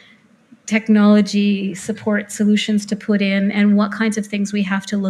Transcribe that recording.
technology support solutions to put in, and what kinds of things we have to look